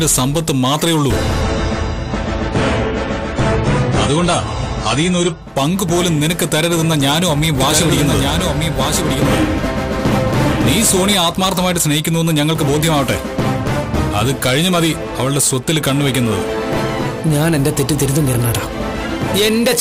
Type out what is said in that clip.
സമ്പത്ത് മാത്രമേ ഉള്ളൂ അതുകൊണ്ടാ അതിൽ നിന്ന് ഒരു പങ്ക് പോലും നിനക്ക് തരരുതെന്ന ഞാനും അമ്മയും വാശി പിടിക്കുന്നത് നീ സോണിയെ ആത്മാർത്ഥമായിട്ട് എന്ന് ഞങ്ങൾക്ക് ബോധ്യമാവട്ടെ അത് കഴിഞ്ഞു മതി അവളുടെ സ്വത്തിൽ കണ്ണുവെക്കുന്നത് ഞാൻ എന്റെ തെറ്റ് തിരുതും കിരണാട എന്റെ